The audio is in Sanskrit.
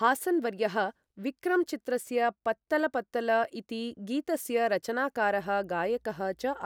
हासन् वर्यः विक्रम् चित्रस्य पत्तल पत्तल इति गीतस्य रचनाकारः गायकः च